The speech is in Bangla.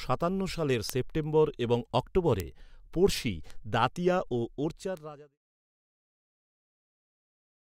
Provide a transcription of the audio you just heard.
সাতান্ন সালের সেপ্টেম্বর এবং অক্টোবরে, পড়শি দাতিয়া ও ওরচার রাজাদের হামলাকারী সেনাবাহিনীর বিরুদ্ধে